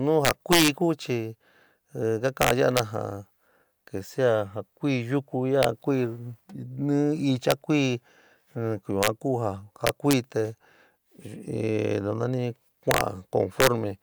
nu ja kuí ku chi ka ka'an yaá naja'a que sea ja kuí yuku yaá kuí ni icha kuí te yuan ku ja jakuí te nunani kua'a conforme